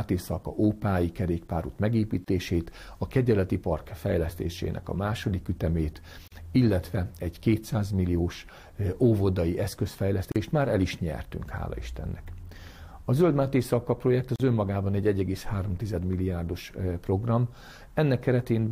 Máté Szalka Ópályi kerékpárút megépítését, a Kegyeleti Park fejlesztésének a második ütemét, illetve egy 200 milliós óvodai eszközfejlesztést már el is nyertünk, hála Istennek. A Zöld Máté Szalka projekt az önmagában egy 1,3 milliárdos program. Ennek keretén